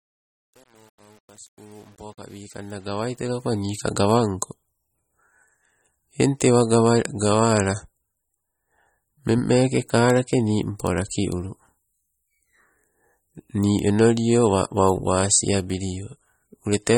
Tete mokanka skulummpo ka wikangna gawaitoloko nika gawanko, eng tewa gawali gawala mmeng meeke kalake nimpo laki ulu. Nii onolio wau wau wasiabilio, ulete